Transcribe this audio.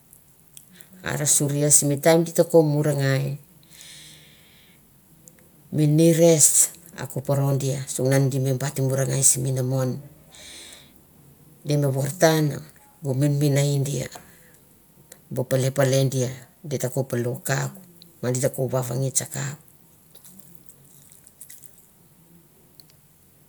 ar suria sim taim di ta ko murangai. mi ires a ko poro dia sivunan di me bait murangai, simi inamon di me vorotanbu minmin dibu a bu pale pale dia di ta